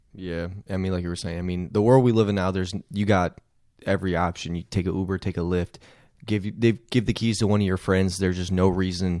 Yeah, I mean, like you were saying, I mean, the world we live in now, there's you got every option. You take a Uber, take a Lyft give you they give the keys to one of your friends. There's just no reason